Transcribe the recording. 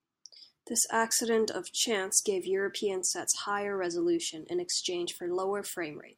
This accident of chance gave European sets higher resolution, in exchange for lower frame-rates.